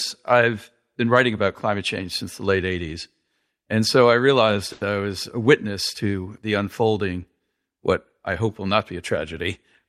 I've been writing about climate change since the late 80s. And so I realized I was a witness to the unfolding, what I hope will not be a tragedy